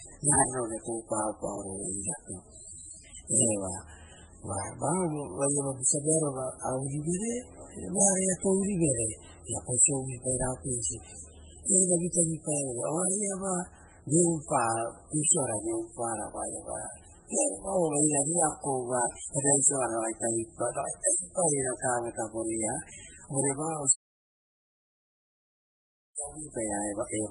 ro rovina toupare vo era oirato eva oia vosiavearova ourivere ra oira vavaeovoia tourivere viapana peisi, eira vitaripaevere oaiava reouvuia oisioa, veavo va ouavo riokova oia ratavi pavera vovutaia ora vaoia oaia uvui para